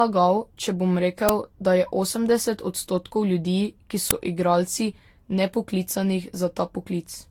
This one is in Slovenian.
lagal, če bom rekel, da je osemdeset odstotkov ljudi, ki so igralci, nepoklicanih za ta poklic.